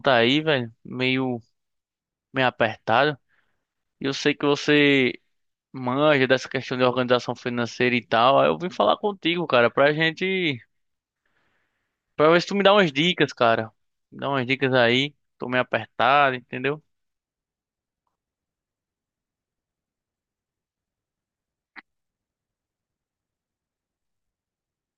aí, velho, meio, meio apertado. E eu sei que você manja dessa questão de organização financeira e tal. Aí eu vim falar contigo, cara, pra gente. Pra ver se tu me dá umas dicas, cara. Me dá umas dicas aí. Tô meio apertado, entendeu?